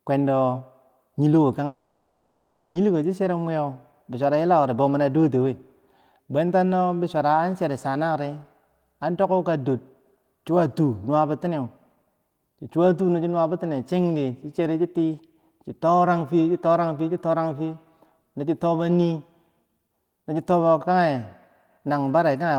kwendo yilo ko kage yiloko chi serim wiye bisura yilauri mana doti wi, bwenta no bisura an cher chanag ri a doku ka dor suwa tu nuwa bitineu, chi suwa tu chi nuwa bitine ching di chi sheruu chi ti chi toran fiye chi toran fiye, no chi tobo nii chi tobo nang bare kage